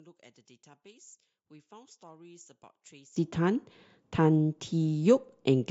a look at the database we found stories about Tracey Tan Tan Tee Yoke and